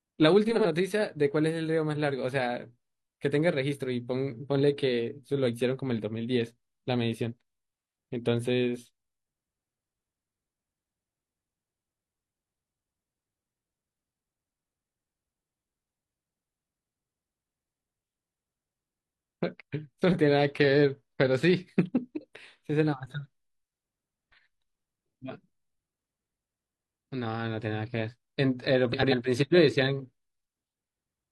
la última noticia de cuál es el río más largo? O sea, que tenga registro y pon- ponle que eso lo hicieron como el 2010, la medición. Entonces, eso no tiene nada que ver, pero sí, sí se la No, no tiene nada que ver. En- eh, lo pri- al principio decían,